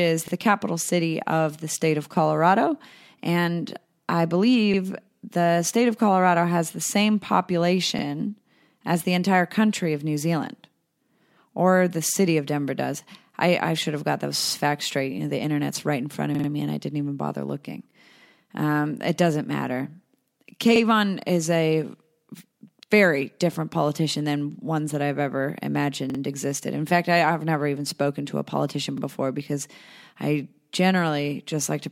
is the capital city of the state of Colorado. And I believe the state of Colorado has the same population as the entire country of New Zealand, or the city of Denver does. I, I should have got those facts straight. You know, the internet's right in front of me, and I didn't even bother looking. Um, it doesn't matter. Kayvan is a very different politician than ones that I've ever imagined existed. In fact, I, have never even spoken to a politician before because I generally just like to